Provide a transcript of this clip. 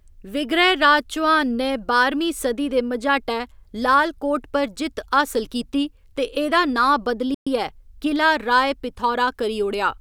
विग्रहराज चौहान ने बाह्‌रमीं सदी दे मझाटै लाल कोट पर जित्त हासल कीती ते एह्‌‌‌दा नांऽ बदलियै किला राय पिथौरा करी ओड़ेआ।